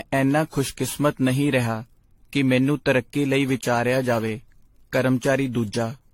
ਇੰਨਾ ਖੁਸ਼ਕਿਸਮਤ ਨਹੀਂ ਰਿਹਾ ਕੀ ਮੈਨੂੰ ਤਰੱਕੀ ਲਈ ਵਿਚਾਰਿਆ ਜਾਵੇ ਕਰਮਚਾਰੀ ਦੂਜਾ